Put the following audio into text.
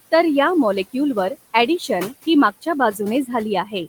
तर या मॉलेक्युलवर ॲडिशन ही मागच्या बाजूने झाली आहे.